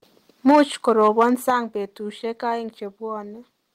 Muuch koroban sang betushek aeng chenwone